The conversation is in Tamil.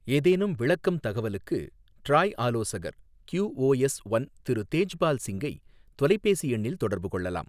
ஏதேனும் விளக்கம் தகவலுக்கு, டிராய் ஆலோசகர் கியூஓஎஸ் ஒன் திரு தேஜ்பால் சிங்கை தொலைபேசி எண்ணில் தொடர்பு கொள்ளலாம்.